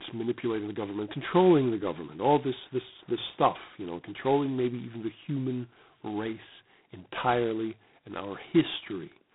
manipulating the government, controlling the government, all this, this, this stuff, you know, controlling maybe even the human race entirely and our history.